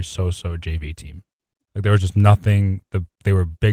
so-so JV team. Like there was just nothing. The, they were